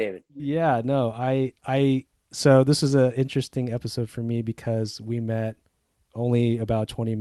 David. Yeah, no, I, I, so this is an interesting episode for me because we met only about 20